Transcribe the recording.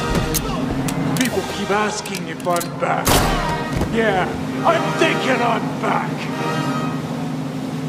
People keep asking if I'm back. Yeah, I'm thinking I'm back.